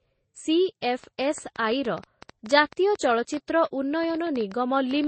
CFSI. ର ଜାତୀୟ ଚଳଚ୍ଚିତ୍ର ଉନ୍ନୟନ ନିଗମ